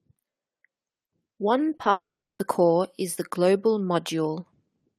One part the Core is the Global Module.